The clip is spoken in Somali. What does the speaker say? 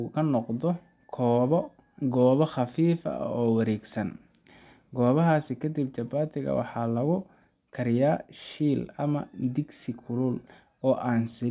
ka noqdo goobo khafiif ah oo wareegsan. Goobahaas kadib, Chapati ga waxaa lagu kariyaa shiil ama digsi kulul oo aan saliid